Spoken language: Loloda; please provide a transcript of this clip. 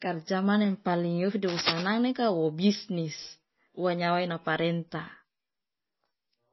karna mane yang paling iofi de wo sanang nege kawo bisnis uwa nyawa ina parenta.